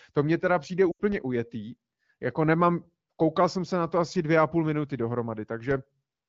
To mě teda přijde úplně ujetý, jako nemám, koukal jsem se na to asi dvě a půl minuty dohromady, takže